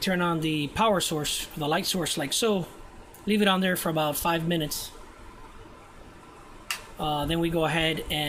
turn on the power source the light source like so leave it on there for about five minutes uh, then we go ahead